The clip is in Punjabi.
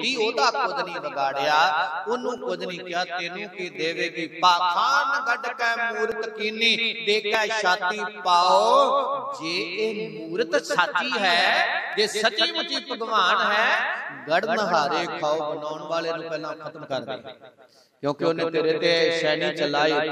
ਉਹਦਾ ਕੁਝ ਨਹੀਂ ਵਿਗਾੜਿਆ ਉਹਨੂੰ ਕੁਝ ਨਹੀਂ ਕਿਹਾ ਤੈਨੂੰ ਕੀ ਦੇਵੇਗੀ ਪਾਖਾਨ ਗੱਡ ਕੈ ਮੂਰਤ ਕੀਨੀ ਦੇਖਾ ਕੈ ਛਾਤੀ ਪਾਓ ਜੇ ਇਹ ਮੂਰਤ ਸੱਚੀ ਹੈ ਜੇ ਸੱਚੀ ਮੁੱਚੀ ਭਗਵਾਨ ਹੈ ਗੜਨ ਹਾਰੇ ਖਾਓ ਬਣਾਉਣ ਵਾਲੇ ਨੂੰ ਪਹਿਲਾਂ ਖਤਮ ਕਰ ਦੇ ਕਿਉਂਕਿ ਉਹਨੇ ਤੇਰੇ ਤੇ ਸ਼ੈਣੀ ਚਲਾਈ